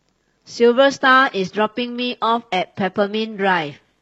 Silvester is dropping me off at Pemimpin Drive